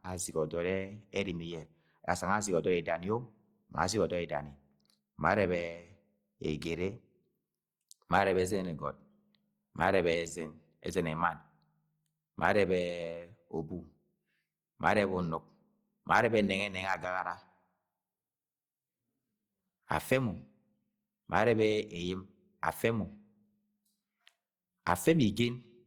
azigi ọdo̱d yẹ ẹrimi ye asang azigi ọdọd idani. o. Azigi ọdọd idani ma arẹbẹ egere, ma arẹbẹ ẹzẹn ẹgọt, ma arẹbẹ ẹzẹn ẹmann, ma arẹbẹ obu, ma arẹbẹ unuk, ma arẹbẹ nẹngẹ-nẹngẹ agagara, afẹ mo, ma arebe eyim afẹ mo, afẹ mo igen.